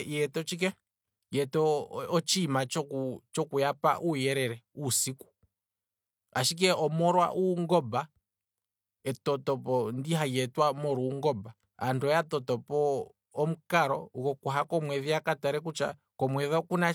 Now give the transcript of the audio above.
tshike, ye wete otshiima tshoku yapa uuyelele uusiku, ashike omolwa uungomba, eto tepo ndi hali etwa molwa uungomba, aantu oya totopo omukalo gokuha komwedhi ya katale kutya